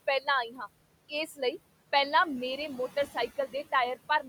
ਪਹਿਲਾਂ ਆਈ ਹਾਂ, ਇਸ ਲਈ ਉਹ ਪਹਿਲਾਂ ਮੇਰੇ ਮੋੇਟਰ ਸਾਈਕਲ ਦੇ ਟਾਇਰ ਭਰਨੇ